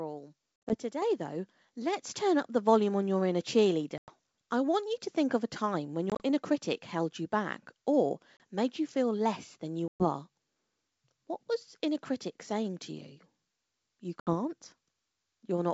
all. For today, though, let's turn up the volume on your inner cheerleader. I want you to think of a time when your inner critic held you back or made you feel less than you are. What was inner critic saying to you? You can't? You're not